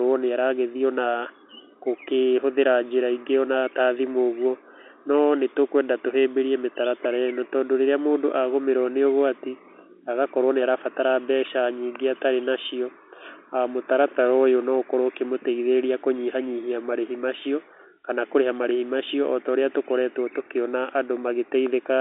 nĩ aragĩthiĩ ona gũkĩhũthĩra njĩra ingĩ ona ta thimũ ũguo. No nĩ tũkwenda tũhĩmbĩrie mĩtaratara ĩno tondũ rĩrĩa mũndũ agũmĩrwo nĩ ũgwati agakorwo nĩ arabatara mbeca nyingĩ atarĩ nacio, mũtaratara ũyũ no ũkorwo ũkĩmũteithĩrĩria kũnyihanyihia marĩhi macio kana kũrĩha marĩhi macio ota ũrĩa tũkoretwo tũkĩona andũ magĩteithĩka